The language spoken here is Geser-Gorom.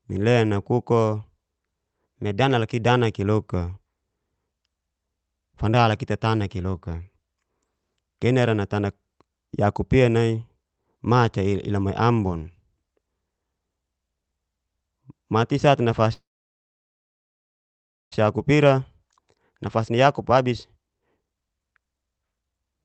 minlen nakuk'o me dana'i danak iloka, fanda tatanaki loka'ia tatnaik'i loka kenara natakan yakup'i nai ma'ca i'lamai ambon. Mata'i sa'te nafas yakup ira, nafas ni yakup'a abis